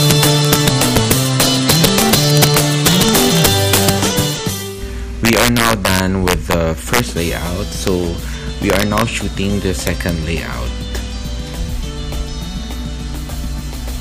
we are now done with the first layout so we are now shooting the second layout